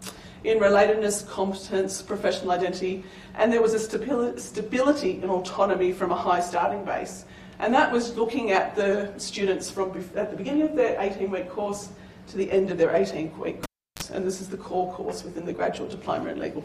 in relatedness, competence, professional identity, and there was a stabi stability in autonomy from a high starting base. And that was looking at the students from at the beginning of their 18 week course to the end of their 18 week And this is the core course within the graduate diploma in legal